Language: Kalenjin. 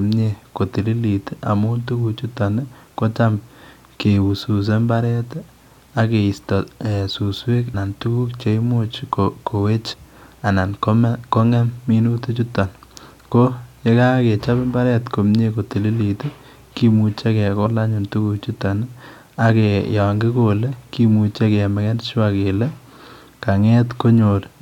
komyei kotililit ii ko ham keuseuse mbaret ii ak kristo suswek anan tuguk cheimuuch koweech anan ko gem minutik chutoon ko ye kagechap mbaret komyei ko tililit ii komuchei kegol anyone tuguk chutoon ko yaan kigole komuchei kemaken sure kole konyoor